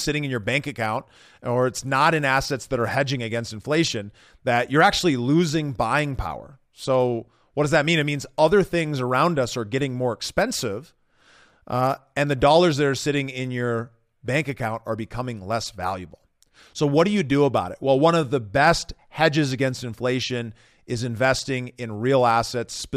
sitting in your bank account or it's not in assets that are hedging against inflation, that you're actually losing buying power. So, what does that mean? It means other things around us are getting more expensive, uh, and the dollars that are sitting in your bank account are becoming less valuable. So, what do you do about it? Well, one of the best hedges against inflation is investing in real assets,